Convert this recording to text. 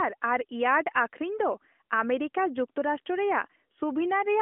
ᱟᱨ ᱤᱭᱟᱨᱰ ᱟᱹᱠᱷᱨᱤᱧ ᱫᱚ ᱟᱢᱮᱨᱤᱠᱟ ᱡᱩᱠᱛᱚᱨᱟᱥᱴᱨᱚ ᱨᱮᱭᱟᱜ ᱥᱩᱵᱷᱤᱱᱟᱨ